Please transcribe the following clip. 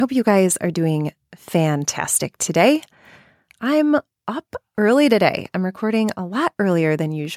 hope you guys are doing fantastic today. I'm up early today. I'm recording a lot earlier than